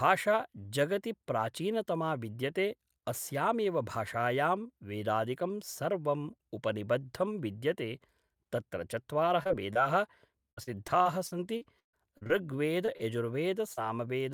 भाषा जगति प्राचीनतमा विद्यते अस्यामेव भाषायां वेदादिकं सर्वम् उपनिबद्धं विद्यते तत्र चत्वारः वेदाः प्रसिद्धाः सन्ति ऋग्वेदयजुर्वेदसामवेदाथर्वणवेदाख्याः